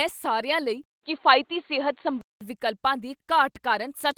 ਸਾਰਿਆਂ ਲਈ ਕਿਫਾਇਤੀ ਸਿਹਤ ਸੰਭਾਲ ਵਿਕਲਪਾਂ ਦੀ ਘਾਟ ਕਾਰਨ